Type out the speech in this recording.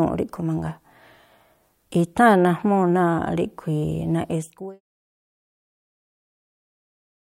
ríꞌkhui̱ mangaa, i̱tháa̱n najmúu̱ náa̱ꞌ ríꞌkhui̱ náa̱ꞌ eskuélá, náa̱ꞌ